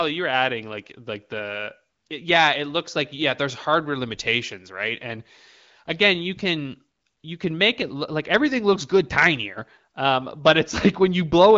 you were adding like like the yeah, it looks like yeah, there's hardware limitations, right? And again, you can you can make it like everything looks good tinier. Um, but it's like when you blow